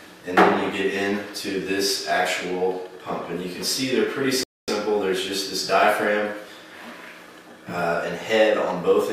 And then you get into this actual pump. And you can see they're pretty simple. There's just this diaphragm uh, and head on both